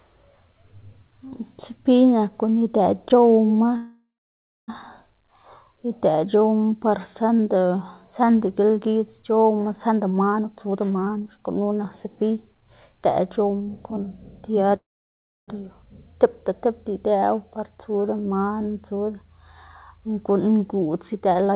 sepiy nak guꞌn idëꞌ c̲h̲owma, idëꞌ c̲h̲owma par sënda sënda gilgits c̲h̲owma sënda manu, tsuda manu lox gunu nak sepiy, idëꞌ c̲h̲owma kon diario, tipta tipta idëꞌwu par tsuda manu tsuda, guꞌn nguꞌdz idëꞌ